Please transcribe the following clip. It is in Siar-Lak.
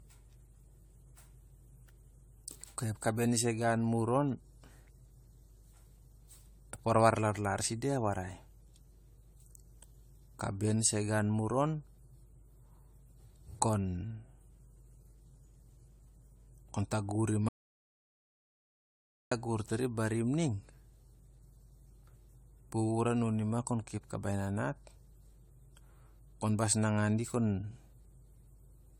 Okay, em kaben nisai an wur on, ep warwar lar lar saide a warai. Kaben nisai an mur on kon, kon fangur i ma. tangur tari ep barim ning, wuwur anuni nangan di kon.